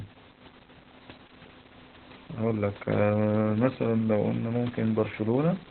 هقول لك آه، مثلا لو قلنا ممكن برشلونة